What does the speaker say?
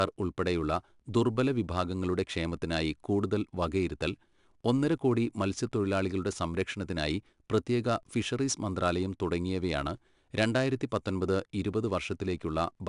ഉൾപ്പെടെയുള്ള ദുർബല വിഭാഗങ്ങളുടെ ക്ഷേമത്തിനായി കൂടുതൽ വകയിരുത്തൽ, ഒന്നര കോടി മത്സ്യ തൊഴിലാളികളുടെ സംരക്ഷണത്തിനായി പ്രത്യേക ഫിഷറീസ് മന്ത്രാലയം തുടങ്ങിയവയാണ് രണ്ടായിരത്തി പത്തൊമ്പത്, ഇരുപത് വർഷത്തിലേക്കുള്ള